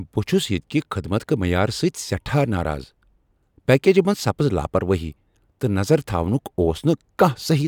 بہٕ چھس ییٚتہ کہ خدمت کہ معیارٕ سۭتۍ سٮ۪ٹھاہ ناراض۔ پیکجہِ منز سپٕز لاپروٲہی ، تہٕ نظر تھاونُک اوس نہٕ كانہہ سہی